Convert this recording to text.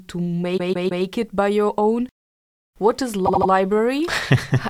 to make it by your own what is library